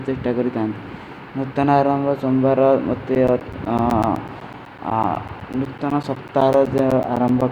ନିଟା କରେ। ମୁଝେ ନୁକ୍ତନା ସକ୍ତାରାଜ ଆରାଂବା